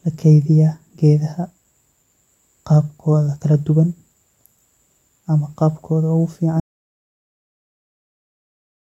lakeediya geedaha qabkooda kala duban ama qabkooda oogu fican,